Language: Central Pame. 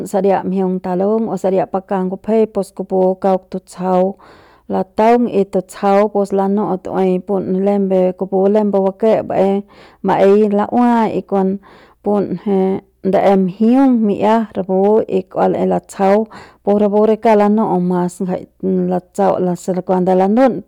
saria mjiung talung o saria pakas ngupjei pus kupu kauk tutsjau lataung y tutsjau pus lanu'u tu'ui pun lembe kupu lembe bake baei baei la'ua y kon punje ndae mjiung mi'ia rapu y kua laei latsjau pu rapu re kauk lanu'u mas ngjai latsau kuanse lanu'un